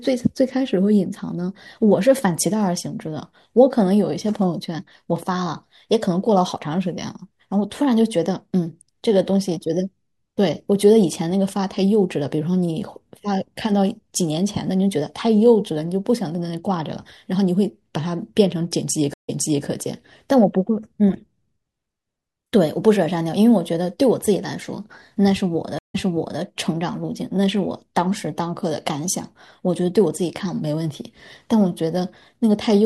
最最开始会隐藏呢？我是反其道而行之的。我可能有一些朋友圈我发了，也可能过了好长时间了，然后我突然就觉得，嗯，这个东西觉得，对，我觉得以前那个发太幼稚了。比如说你发看到几年前的，你就觉得太幼稚了，你就不想在那里挂着了，然后你会把它变成仅自己可见。但我不会，嗯。对，我不舍得删掉，因为我觉得对我自己来说，那是我的成长路径，那是我当时当刻的感想。我觉得对我自己看没问题，但我觉得那个太幼